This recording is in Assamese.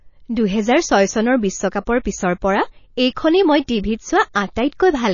দুহেজাৰ ছয় চনৰ বিশ্বকাপৰ পিছৰ পৰা এইখনেই মই টিভিত চোৱা আটাইতকৈ ভাল